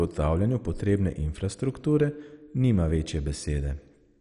zagotavljanju potrebne infrastrukture nima večje besede.